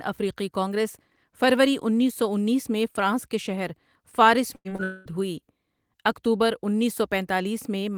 افریقی کانگریس فروری انیس سو انیس میں فرانس کے شہر فارس میں ہوئی اکتوبر اُنیسو پینتالیس میں